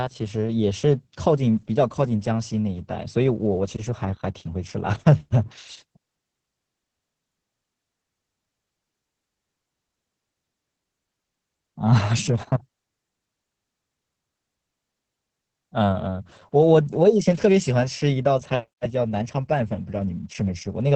其实也是靠近比较靠近江西那一带，所以我我其实还还挺会吃辣的 啊，是吧？嗯嗯，我我我以前特别喜欢吃一道菜叫南昌拌粉，不知道你们吃没吃过？那个